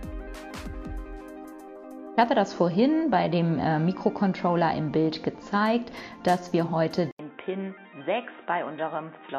Ich hatte das vorhin bei dem äh, Mikrocontroller im Bild gezeigt, dass wir heute den Pin 6 bei unserem